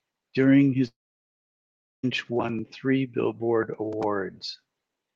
During his Lynch won three Billboard awards.